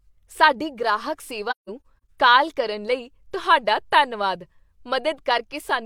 ਸਾਡੀ ਗ੍ਰਾਹਕ ਸੇਵਾ ਨੂੰ ਕਾਲ ਕਰਨ ਲਈ ਤੁਹਾਡਾ ਧੰਨਵਾਦ। ਮਦਦ ਕਰਕੇ ਸਾਨੂੰ